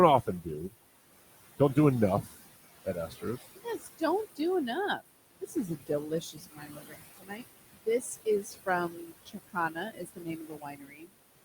often do, don't do enough at Esters. Yes, don't do enough. This is a delicious wine we're drinking tonight. This is from Chakana, is the name of the winery.